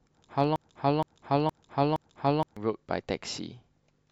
how long Road by taxi